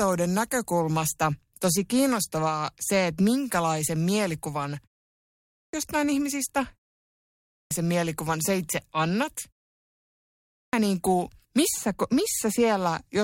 näkökulmasta tosi kiinnostavaa se, että minkälaisen mielikuvan jostain ihmisistä mielikuvan sä itse annat. niin kuin, missä, missä siellä